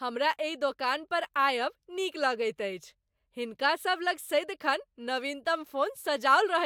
हमरा एहि दोकान पर आयब नीक लगैत अछि। हिनका सबलग सदिखन नवीनतम फोन सजाओल